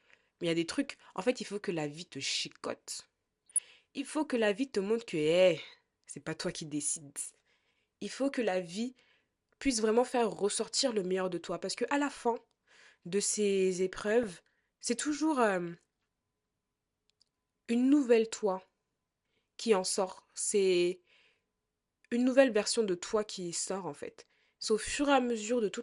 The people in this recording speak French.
Mais il y a des trucs. En fait, il faut que la vie te chicote. Il faut que la vie te montre que, hé, c'est pas toi qui décides. Il faut que la vie puisse vraiment faire ressortir le meilleur de toi. Parce que à la fin de ces épreuves, c'est toujours euh, une nouvelle toi qui en sort. C'est une nouvelle version de toi qui sort en fait. C'est au fur et à mesure de toutes